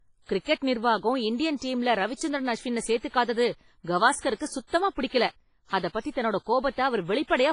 cricket நிர்வாகம் Indian டீம்ல ரவிச்சந்திரன் அஷ்வின்ன சேத்துக்காதது கவாஸ்கருக்கு சுத்தமாப் பிடிக்கல, அதப் பத்தி தன்னோட கோபத்த அவர் வெளிப்படையா